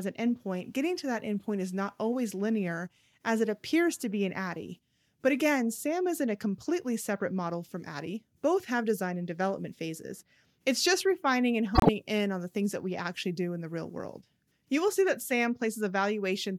an endpoint, getting to that endpoint is not always linear as it appears to be in ADDIE. But again, SAM isn't a completely separate model from ADDIE. Both have design and development phases. It's just refining and honing in on the things that we actually do in the real world. You will see that SAM places evaluation